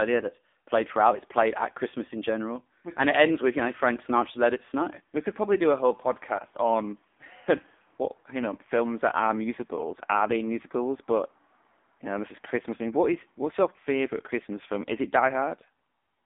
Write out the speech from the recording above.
earlier that's played throughout. It's played at Christmas in general, we, and it ends with you know Frank Sinatra "Let It Snow." We could probably do a whole podcast on what you know films that are musicals. Are they musicals? But you know this is Christmas thing. What is what's your favorite Christmas film? Is it Die Hard?